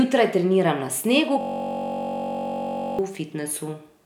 Zjutraj treniram na snegu, v fitnesu.